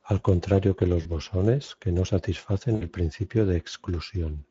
Al contrario que los bosones, que no satisfacen principio de exclusión.